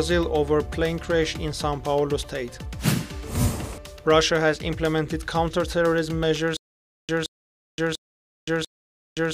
Brazil over plane crash in Sao Paulo state. Russia has implemented counter-terrorism measures